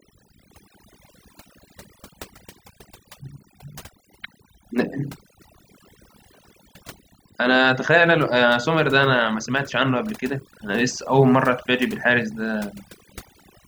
ن- انا تخيل ال- آه، سومر ده انا ما سمعتش عنه قبل كده انا لسه اول مره اتفاجئ بالحارس ده